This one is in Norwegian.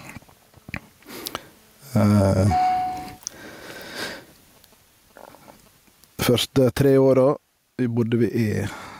Første tre åra i bodde vi i